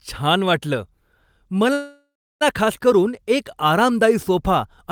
छान वाटलं! मला खास करून एक आरामदायी सोफा